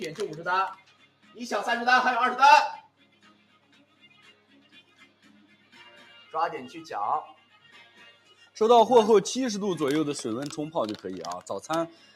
品就五十单。你抢三十单，还有二十单，抓紧去抢。收到货后七十度左右的水温冲泡就可以啊。早餐，